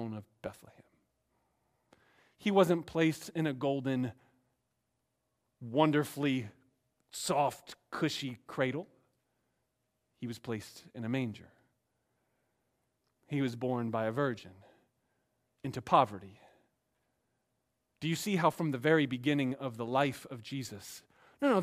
of Bethlehem. He wasn't placed in a golden wonderfully soft, cushy cradle, he was placed in a manger. He was born by a virgin into poverty. Do you see how, from the very beginning of the life of Jesus, no, no,